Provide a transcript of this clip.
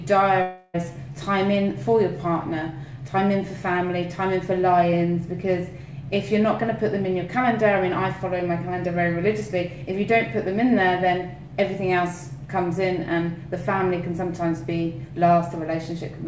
diarise time in for your partner, time in for family, time in for lions, because if you're not going to put them in your calendar, I mean, I follow my calendar very religiously. If you don't put them in there, then everything else comes in, and the family can sometimes be last, the relationship can